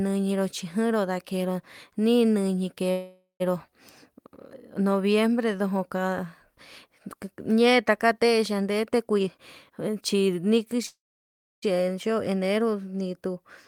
nikeñenro chí chero ndakero ninui ndakero noviembre ndoka ñee yakate ndendete kuii chinikui yo'ó enero nduju